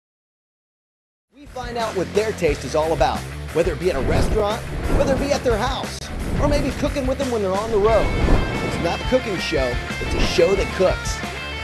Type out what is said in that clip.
some in between. We find out what their taste is all about, whether it be at a restaurant, whether it be at their house, or maybe cooking with them when they're on the road. It's not a cooking show, it's a show that cooks.